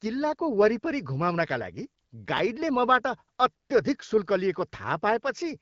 किल्लाको वरिपरि घुमाउनका लागि गाइडले मबाट अत्यधिक शुल्क लिएको थाहा पाएपछि